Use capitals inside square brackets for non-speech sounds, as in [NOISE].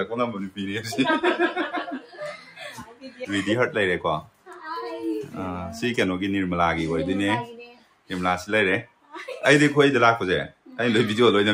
ngam mun pini e si [LAUGHS] ready heart lai re ko ah si ke no gi nirmala gi wai dine nirmala si lai re ai đi khoi de lak ko je ai loi video loi